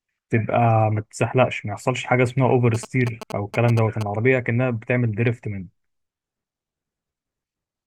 تبقى ما تتزحلقش ما يحصلش حاجة اسمها أوفر ستير أو الكلام دوت إن العربية كأنها بتعمل دريفت